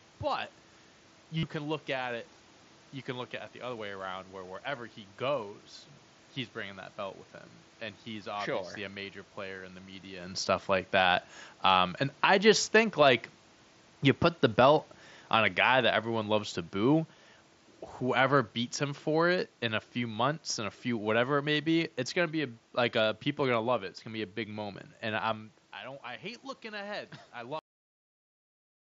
But you can look at it. You can look at it the other way around, where wherever he goes, he's bringing that belt with him and he's obviously sure. a major player in the media and stuff like that um, and i just think like you put the belt on a guy that everyone loves to boo whoever beats him for it in a few months and a few whatever it may be it's going to be a, like a people are going to love it it's going to be a big moment and i'm i don't i hate looking ahead i love